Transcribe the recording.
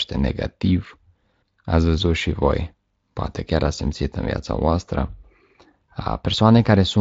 negativ, ați văzut și voi, poate chiar ați simțit în viața voastră, persoane care sunt